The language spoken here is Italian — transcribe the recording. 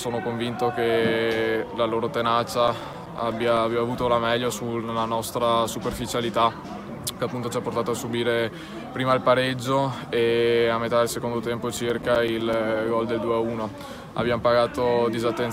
sono convinto che la loro tenacia abbia, abbia avuto la meglio sulla nostra superficialità che appunto ci ha portato a subire prima il pareggio e a metà del secondo tempo circa il gol del 2-1. Abbiamo pagato